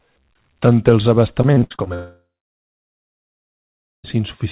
Tant els abastaments com